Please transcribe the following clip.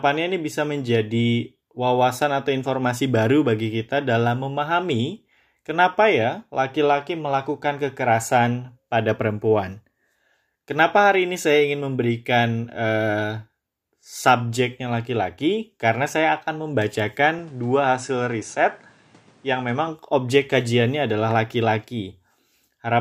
harapannya ini bisa menjadi wawasan atau informasi baru bagi kita dalam memahami kenapa ya laki-laki melakukan kekerasan pada perempuan. Kenapa hari ini saya ingin memberikan uh, subjeknya laki-laki? Karena saya akan membacakan dua hasil riset yang memang objek kajiannya adalah laki-laki.